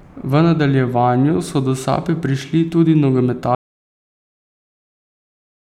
V nadaljevanju so do sape prišli tudi nogometaši